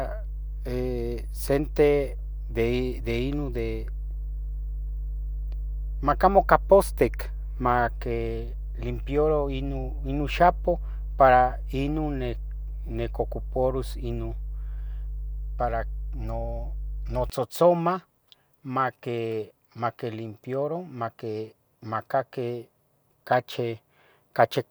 eh, sente de. de inun, de macamo capotztic, maquelimpioru. inun, inun xapoh, para inun ne, necocopoarus. inun para no, notzotzomah, maque, maquelimpioru. maquemacaque, cache, cache